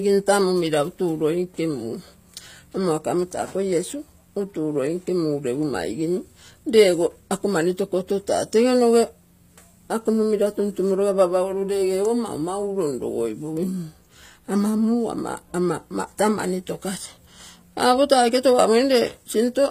taa muumira utuloige muu. Omo akamo taa iesu utuloige muu regu maigim ree ogo ako mani tokoto taa tege noge ako muumira anapagologu rege ogo maumaugu lonlogoipogi mm ama muu ama taa mani togasi. Apo taa aike tou apogim ree sinto